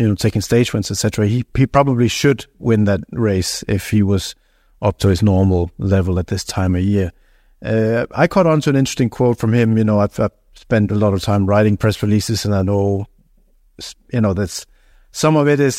you know taking stage wins, etc. He he probably should win that race if he was up to his normal level at this time of year. Uh, I caught on to an interesting quote from him. You know, I've, I've spent a lot of time writing press releases, and I know, you know, that's some of it is